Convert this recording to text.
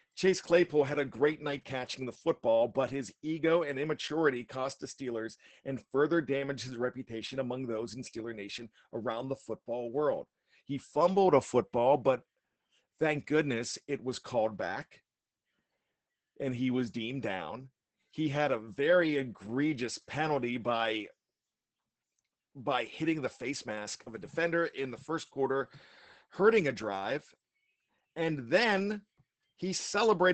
Chase Claypool had a great night catching the football, but his ego and immaturity cost the Steelers and further damaged his reputation among those in Steeler Nation around the football world. He fumbled a football, but thank goodness it was called back and he was deemed down he had a very egregious penalty by by hitting the face mask of a defender in the first quarter, hurting a drive, and then he celebrated